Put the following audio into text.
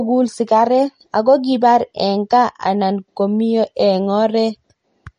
kogul sigareg, ako kikipar eng gaa anan kokimee eng oret